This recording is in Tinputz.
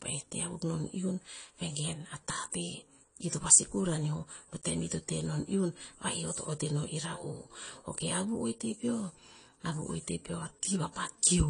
te akuk non iun. Vegen a tate i to vasikur oh anio potem ito te non iun va'ih eoto ot ino ira u. Ok avu oete peo, avu oete peo ati vapa kiu,